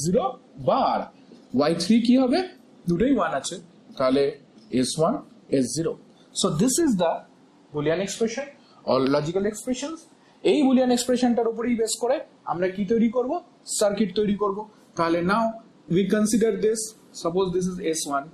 zero bar Y three কি হবে দুটোই ওয়ান আছে তাহলে S one S zero so this is the Boolean expression or logical expression এই বুলিয়ান এক্সপ্রেশনটার উপরেই বেস করে আমরা কি তৈরি করব সার্কিট তৈরি করব তাহলে now we consider this will be S one